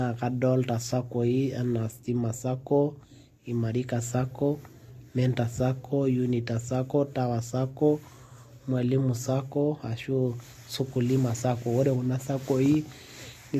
naa kadolta anaa stima sacco, imarika sacco, unita sacco, tower sacco, mwalimu sacco ashu aa kulia sacco. ore kuna sacco,